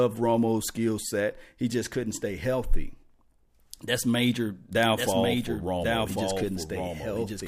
Romo's skill set. He just couldn't stay healthy. That's major downfall for Romo. He just couldn't stay healthy,